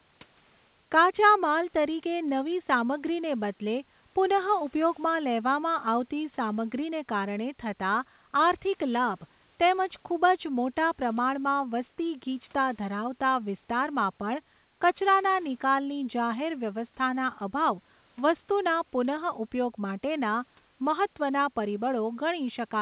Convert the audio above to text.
કાચા માલ તરીકે નવી સામગ્રીને બદલે પુનઃઉપયોગમાં લેવામાં આવતી સામગ્રીને કારણે થતા આર્થિક લાભ તેમજ ખૂબ જ મોટા પ્રમાણમાં વસતી ગીચતા ધરાવતા વિસ્તારમાં પણ કચરાના નિકાલની જાહેર વ્યવસ્થાના અભાવ વસ્તુના પુનઃઉપયોગ માટેના મહત્ત્વના પરિબળો ગણી